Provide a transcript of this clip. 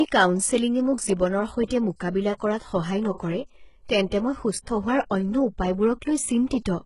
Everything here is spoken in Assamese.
কাউন্সেলিঙে মোক জীৱনৰ সৈতে মোকাবিলা কৰাত সহায় নকৰে তেন্তে মই সুস্থ হোৱাৰ অন্য উপায়বোৰকলৈ চিন্তিত।